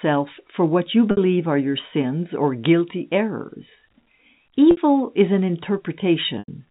yourself for what you believe are your sins or guilty errors. Evil is an interpretation,